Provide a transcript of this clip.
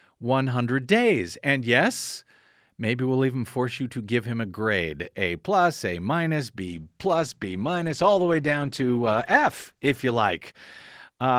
100 days. And yes, maybe we'll even force you to give him a grade A plus, A minus, B plus, B minus, all the way down to uh, F if you like. Uh,